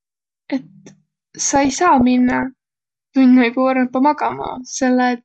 et sa-i saaq minnäq tunn aigu varrampa magama, selle et